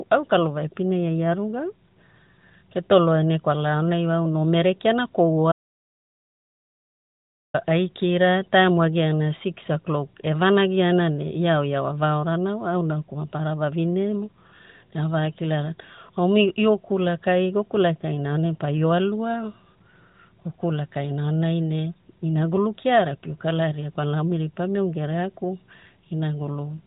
au kalova epinai ai aruga'aona. Ketolo ene kwala'a ao nai au no mereki ana kouoaria, aikira time agia'ana six O'clock evanagiana ne iaoiao avaorana wa, wa au nauku maparara vavine. Ne avakilarana, omi io kulakai, gokulakaina aonai omi paio aluao. Gokulakaina aonai ne inagulu kiara pio kalaria kwalana omi ripami au gereaku inagulu.